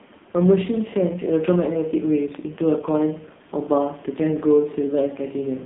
A machine sends electromagnetic waves into A coin or bar to test gold silver and platinum